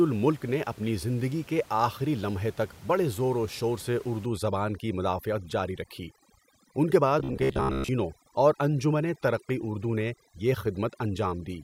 الملک نے اپنی زندگی کے آخری لمحے تک بڑے زور و شور سے اردو زبان کی مدافعت جاری رکھی۔ اُن کے بعد اُن کے جانشینوں اور انجمنِ ترقّیٴ اُردو نے یہ خدمت انجام دی۔